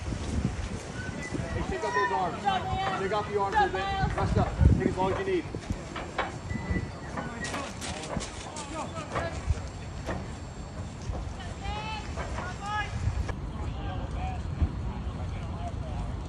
Hey, shake up those arms. Shake off the arms a little bit. Rest up. Take as long as you need.